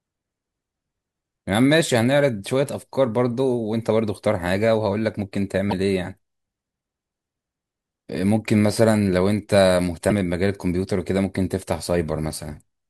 يا عم ماشي هنعرض شويه افكار برضو وانت برضو اختار حاجه وهقول لك ممكن تعمل ايه يعني آه، ممكن مثلا لو انت مهتم بمجال الكمبيوتر وكده ممكن تفتح سايبر مثلا